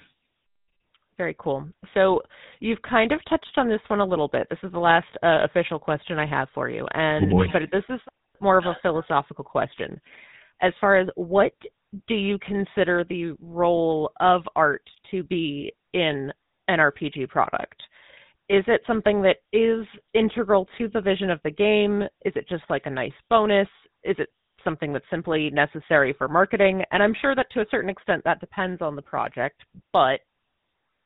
Very cool. So you've kind of touched on this one a little bit. This is the last uh, official question I have for you, oh, and oh but this is more of a philosophical question. As far as what do you consider the role of art to be in an RPG product? Is it something that is integral to the vision of the game? Is it just like a nice bonus? Is it something that's simply necessary for marketing? And I'm sure that to a certain extent that depends on the project, but